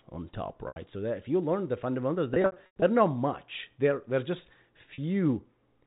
on top, right? So that if you learn the fundamentals, they are they're not much. They're they're just few.